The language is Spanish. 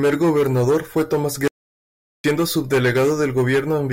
primer gobernador fue Tomás siendo Subdelegado del Gobierno en